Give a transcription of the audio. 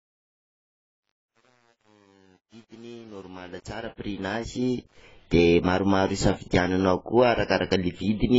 ao mba moramora ny vidiny, normal tsara prixn'azy de maromaro isafidianana koa arakaraka le vidiny